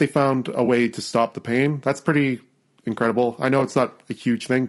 they found a way to stop the pain that's pretty incredible. I know it's not a huge thing,